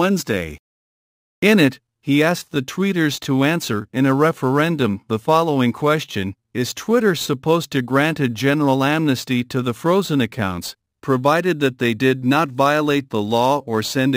Wednesday. In it, he asked the tweeters to answer in a referendum the following question, is Twitter supposed to grant a general amnesty to the frozen accounts, provided that they did not violate the law or send